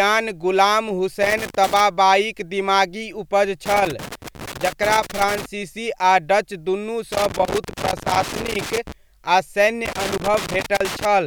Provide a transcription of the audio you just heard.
अभियान गुलाम हुसैन तबाबाईक दिमागी उपज छल, जकरा फ्रान्सीसी आ डच दुनूसँ बहुत प्रशासनिक आ सैन्य अनुभव भेटल छल।